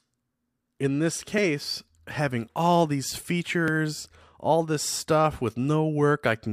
in this case, having all these features, all this stuff with no work, I can